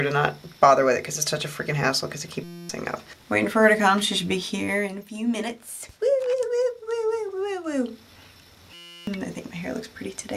to not bother with it because it's such a freaking hassle because it keeps messing up. Waiting for her to come. She should be here in a few minutes. Woo, woo, woo, woo, woo, woo, Hmm, I think my hair looks pretty today.